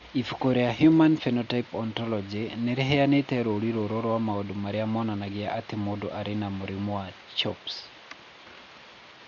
Ibuku rĩa The Human Phenotype Ontology nĩ rĩheanĩte rũũri rũrũ rwa maũndũ marĩa monanagia atĩ mũndũ arĩ na mũrimũ wa CHOPS.